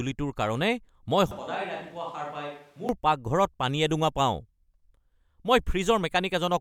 সঁজুলিটোৰ কাৰণে মই সদায় ৰাতিপুৱা সাৰ পাই মোৰ পাকঘৰত পানী এডোঙা পাওঁ! মই ফ্ৰিজৰ মেকানিক এজনক